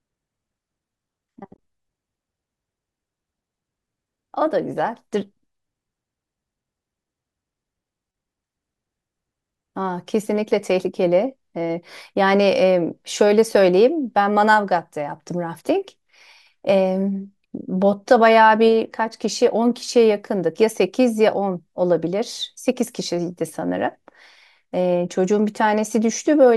O da güzeldir. Aa, kesinlikle tehlikeli. E, yani e, şöyle söyleyeyim, ben Manavgat'ta yaptım rafting. E, botta bayağı bir kaç kişi, 10 kişiye yakındık. Ya 8 ya 10 olabilir. 8 kişiydi sanırım. E, çocuğun bir tanesi düştü böyle